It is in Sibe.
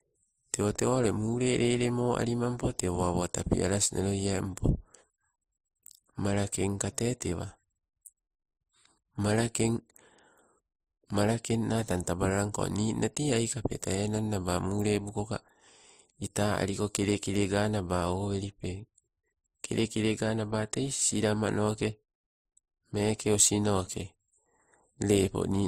tewo tewo ule mule lele mo alimapo, tewo awo tapi alasnoloie mpo. Malakengka te tewa, malakeng, malakenna tang taba lalako, ninna tei aikapeta, enang naba mulebuko ka ita aliko kelekele ganaba owelipeng, kelekelega naba te silamano, meke osnoke lepo ninang